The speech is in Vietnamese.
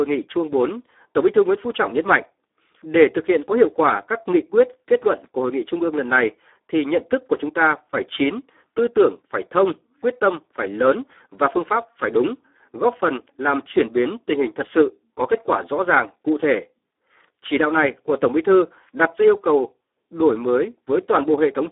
nghị chuông 4, Tổng Bí thư Nguyễn Phú Trọng nhấn mạnh, để thực hiện có hiệu quả các nghị quyết, kết luận của hội nghị trung ương lần này thì nhận thức của chúng ta phải chín, tư tưởng phải thông, quyết tâm phải lớn và phương pháp phải đúng, góp phần làm chuyển biến tình hình thật sự có kết quả rõ ràng, cụ thể, chỉ đạo này của Tổng Bí thư đặt ra yêu cầu đổi mới với toàn bộ hệ thống